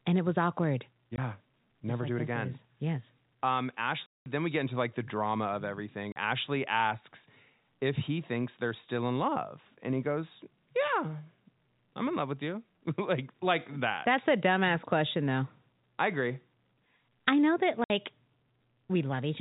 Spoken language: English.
and it was awkward yeah never do it again is. yes um ashley then we get into like the drama of everything ashley asks if he thinks they're still in love and he goes yeah I'm in love with you. like like that. That's a dumbass question though. I agree. I know that like we love each